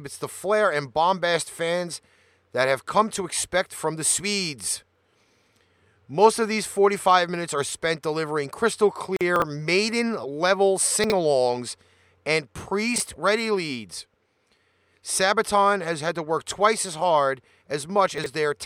the flair and bombast fans that have come to expect from the Swedes. Most of these 45 minutes are spent delivering crystal clear, maiden level sing alongs and priest ready leads. Sabaton has had to work twice as hard as much as their